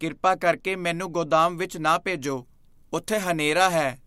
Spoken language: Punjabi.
ਕਿਰਪਾ ਕਰਕੇ ਮੈਨੂੰ ਗੋਦਾਮ ਵਿੱਚ ਨਾ ਭੇਜੋ। ਉਥੇ ਹਨੇਰਾ ਹੈ।